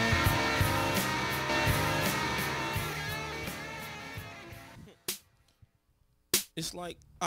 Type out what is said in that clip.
It's like I